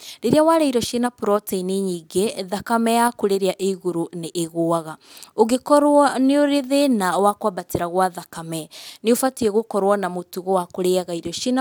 Rĩrĩa warĩa irio ciĩna protein nyingĩ thakame yaku rĩrĩa ĩĩ igũrũ nĩ ĩgũaga. Ũngĩkorwo nĩ ũrĩ thĩna wa kwambatĩra gwa thakame, nĩ ũbatiĩ gũkorwo na mũtugo wa kũrĩaga irio ciĩna